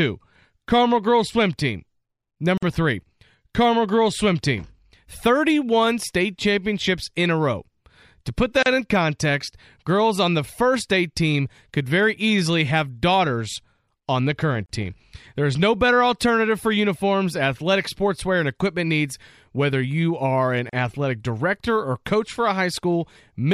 two, Carmel Girls Swim Team. Number three, Carmel Girls Swim Team. 31 state championships in a row. To put that in context, girls on the first eight team could very easily have daughters on the current team. There is no better alternative for uniforms, athletic sportswear, and equipment needs, whether you are an athletic director or coach for a high school, middle